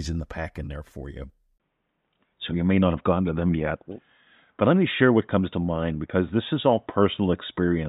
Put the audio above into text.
in the pack in there for you. So you may not have gone to them yet. But let me share what comes to mind because this is all personal experience.